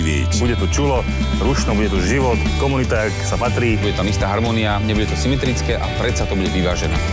oživiť. Bude tu čulo, rušno, bude tu život, komunita, jak sa patrí. Bude tam istá harmonia, nebude to symetrické a predsa to bude vyvážené.